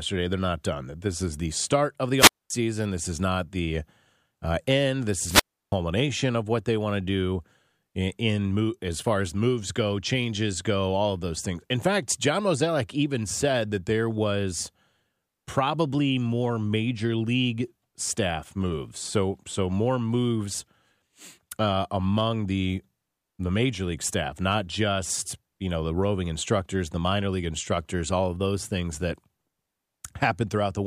yesterday, they're not done. That this is the start of the season. This is not the uh, end. This culmination of what they want to do in, in mo- as far as moves go, changes go, all of those things. In fact, John Mozeliak even said that there was probably more major league staff moves. So so more moves – uh, among the the major league staff, not just you know the roving instructors, the minor league instructors, all of those things that happen throughout the